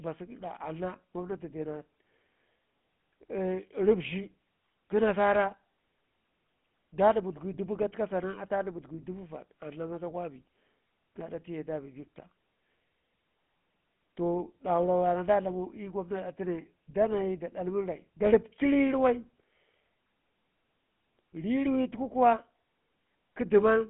ba sukda anna gwamnati dena ribghi kə nasara da dibit gun i'dubu gatkasanen atu a debidku i'dubu vad anna kwami gaada tiye dabe bikta, to daura warra da dlam mau i'gwana atune danai da dlami rai da ripci ruwai rii riwe tuku kuwakə deman